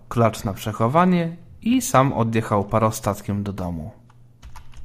klacz na przechowanie i sam odjechał parostatkiem do domu."